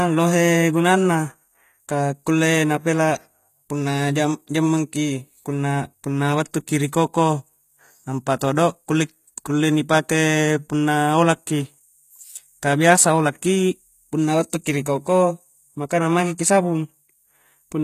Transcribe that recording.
lohe gunanna ka kulle na pela punna jam-jammangki punna-punna battu ki ri koko nampa todo kulle-kulle ni pake punna ola'ki ka biasa ola'ki punna battu ki ri koko makana make ki sabung punna